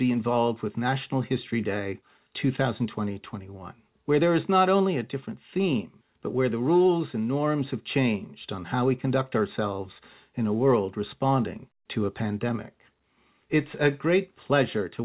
be involved with National History Day 2020 21, where there is not only a different theme, but where the rules and norms have changed on how we conduct ourselves in a world responding to a pandemic. It's a great pleasure to